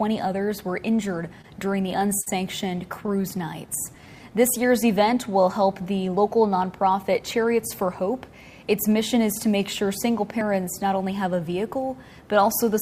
20 others were injured during the unsanctioned cruise nights. This year's event will help the local nonprofit Chariots for Hope. Its mission is to make sure single parents not only have a vehicle, but also the